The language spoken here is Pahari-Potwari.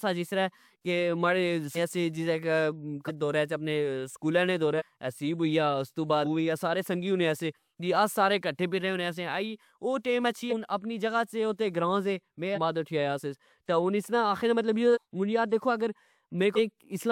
سا جسرہ ماڑے ہونے سے جسرہ دورہچ اپنے سکولہ نے دورہچ حسیب ہوئی گیا استو بعد ہوئی گیا سارے سنگی ہونے سے ۔آس سارےکٹھے پھرنے ہونے سیا ۔او ٹئم اچھی ہن اپنی جگہ سے تہ گراں سے میں آباد اٹھی آیا سیس ہن اسنا آکھنے نا مطلب یو ،ہن یار دیکھو کہ میں اگر میرے کول میں اسلام